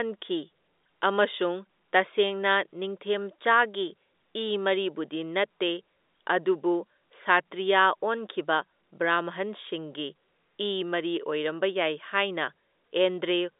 ꯈꯟꯈꯤ ꯑꯃꯁꯨꯡ ꯇꯁꯦꯡꯅ ꯅꯤꯡꯊꯦꯝꯆꯥꯒꯤ ꯏ ꯃꯔꯤꯕꯨꯗꯤ ꯅꯠꯇꯦ ꯑꯗꯨꯕꯨ ꯁꯇ꯭ꯔꯤꯌꯥ ꯑꯣꯟꯈꯤꯕ ꯕ꯭ꯔꯥꯝꯍꯟꯁꯤꯡꯒꯤ ꯏ ꯃꯔꯤ ꯑꯣꯏꯔꯝꯕ ꯌꯥꯏ ꯍꯥꯏꯅ ꯑꯦꯟꯗ꯭ꯔꯦ